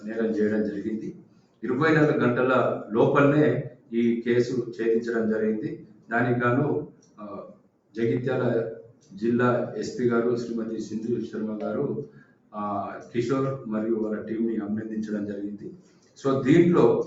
నేరం చేయడం జరిగింది ఇరవై నాలుగు గంటల లోపలనే ఈ కేసు ఛేదించడం జరిగింది దానికి గాను జగిత్యాల జిల్లా ఎస్పీ గారు శ్రీమతి సింధు శర్మ గారు కిషోర్ మరియు వాళ్ళ టీంని అభినందించడం జరిగింది సో దీంట్లో